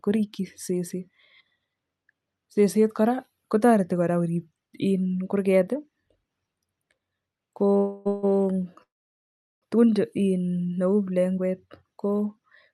korichi seset. Seset kora kotoreti kora korib in kurget ii ko tugun neu plengwek